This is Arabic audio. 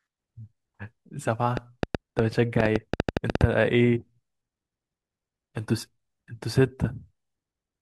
سبعه انت بتشجع ايه انت ايه انتوا س... انتوا سته